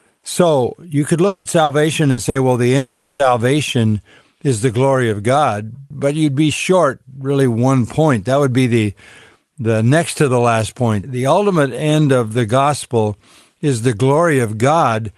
So you could look salvation and say, well, the salvation is the glory of God, but you'd be short really one point. That would be the the next to the last point. The ultimate end of the gospel is the glory of God